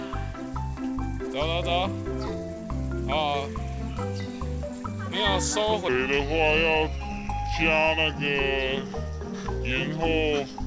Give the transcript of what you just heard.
收回的话要加那个延后还